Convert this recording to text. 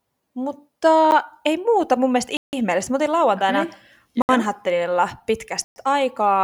mutta ei muuta mun mielestä ihmeellistä. Mä otin lauantaina okay. Manhattanilla pitkästä aikaa.